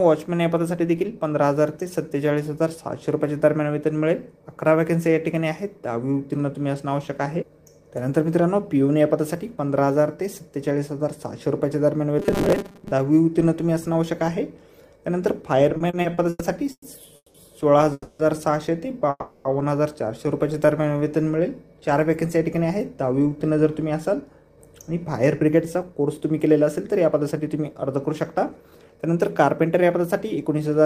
watchman या पदासाठी देखील पंधरा हजार ते सत्तेचाळीस हजार सहाशे रुपयाच्या दरम्यान वेतन मिळेल अकरा वॅकन्सी या ठिकाणी आहेत दहावी उत्तीर्ण तुम्ही असणं आवश्यक आहे त्यानंतर मित्रांनो ओन या पदासाठी पंधरा हजार ते सत्तेचाळीस हजार सहाशे रुपयाच्या दरम्यान वेतन मिळेल दहावी उत्तीर्ण तुम्ही असणं आवश्यक आहे त्यानंतर फायरमॅन या पदासाठी सोळा हजार सहाशे ते बावन्न हजार चारशे रुपयाच्या दरम्यान वेतन मिळेल चार वॅकन्सी या ठिकाणी आहेत दहावी उत्तीर्ण जर तुम्ही असाल आणि फायर ब्रिगेडचा कोर्स तुम्ही केलेला असेल तर या पदासाठी तुम्ही अर्ज करू शकता त्यानंतर कार्पेंटर या पदासाठी एकोणीस हजार